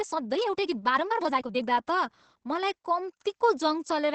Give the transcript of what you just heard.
सधैँ एउटै गीत बारम्बार बजाएको देख्दा त मलाई कम्तीको जङ् चलेर